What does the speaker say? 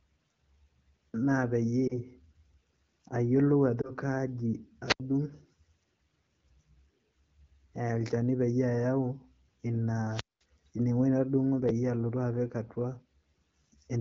naa peyie ayiolou ajo kaji adung olchani peyie ayau ine wueji natudung'uo peyie alotu apic atua